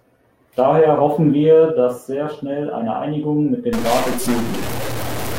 Daher hoffen wir, dass sehr schnell eine Einigung mit dem Rat erzielt wird.